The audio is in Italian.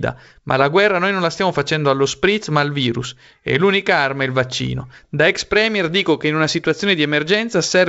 ma la guerra noi non la stiamo facendo allo spritz ma al virus. E l'unica arma è il vaccino. Da ex premier dico che in una situazione di emergenza serve